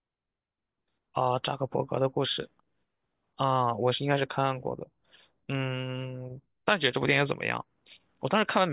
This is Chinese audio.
啊，扎克伯格的故事啊，我是应该是看过的。嗯，大姐这部电影怎么样？我当时看完没